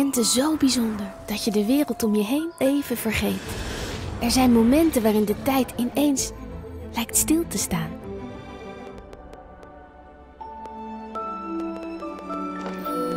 zo bijzonder dat je de wereld om je heen even vergeet. Er zijn momenten waarin de tijd ineens lijkt stil te staan.